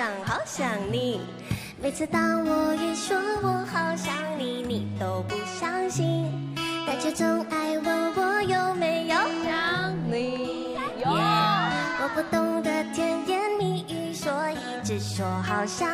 好想你。每次当我一说我好想你，你都不。却总爱问我有没有想你？我不懂得甜言蜜语，所以只说好想